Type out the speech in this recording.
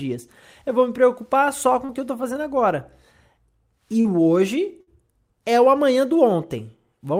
dias. Eu vou me preocupar só com o que eu estou fazendo agora. E o hoje é o amanhã do ontem. Vamos